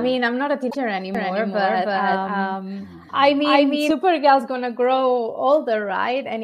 mean, I'm not a teenager anymore, but um, mm-hmm. I mean, Supergirl's gonna grow older, right?